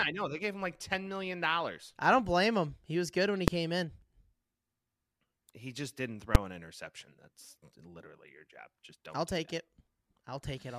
I know. They gave him like ten million dollars. I don't blame him. He was good when he came in. He just didn't throw an interception. That's literally your job. Just don't. I'll do take that. it. I'll take it. I'll